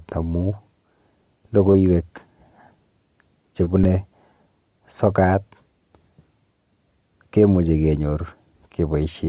amu lokoiwek chebune sokat kemuchei kenyor keboishe